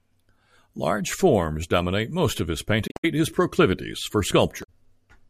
Large forms dominate most of his paintings his proclivities for sculpture.